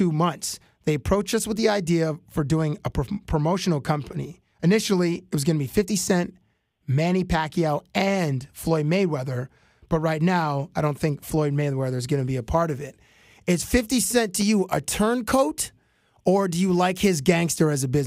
months. They approached us with the idea for doing a promotional company. Initially, it was going to be 50 Cent, Manny Pacquiao, and Floyd Mayweather. But right now, I don't think Floyd Mayweather is going to be a part of it. Is 50 Cent to you a turncoat, or do you like his gangster as a